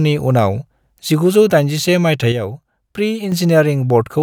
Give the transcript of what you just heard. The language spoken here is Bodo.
उनाव 1981 मायथायाव प्री इन्जीनियारिं बर्डखौ